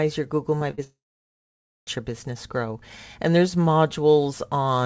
your Google My Business your business grow. And there's modules on